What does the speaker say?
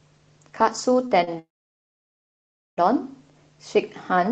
Katsu Tendon Sekihan